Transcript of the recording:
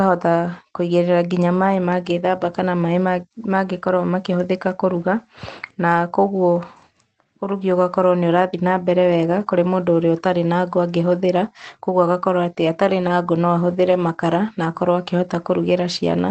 akahota kũigĩrĩra nginya maaĩ mangĩthamba, kana maaĩ mangĩkorwo makĩhũthĩka kũruga, na koguo ũrugi ũgakorwo nĩũrathiĩ na mbere wega kũrĩ mũndũ ũrĩa ũtarĩ na ngũ angĩhũthĩra, koguo agakorwo atĩ atarĩ na ngũ no ahũthĩre makara, na akorwo akĩhota kũrugĩra ciana,